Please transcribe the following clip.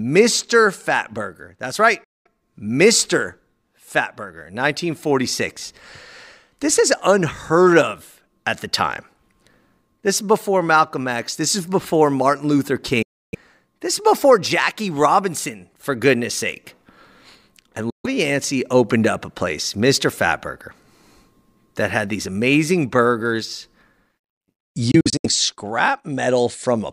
Mr. Fatburger. That's right, Mr. Fatburger, 1946. This is unheard of at the time. This is before Malcolm X. This is before Martin Luther King. This is before Jackie Robinson, for goodness sake. And Lovey Yancey opened up a place, Mr. Fatburger, that had these amazing burgers using scrap metal from a